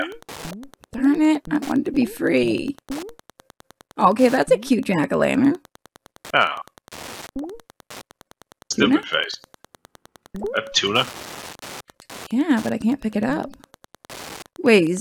thing yet. Darn it, I wanted to be free. Okay, that's a cute jack o' lantern. Oh. Stupid face. A tuna? Yeah, but I can't pick it up. Wait, is